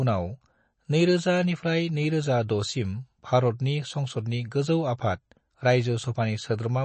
उनाव 2000 निफ्राय 2006 सिम भारतनि संसदनि गोजौ आफाद रायजो सभानि सोद्रोमा